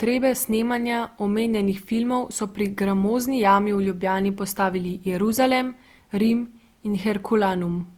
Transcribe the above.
potrebe snemanja omenjenih filmov so pri Gramozni jami v Ljubljani postavil Jeruzalem, Rim in Herkulanum.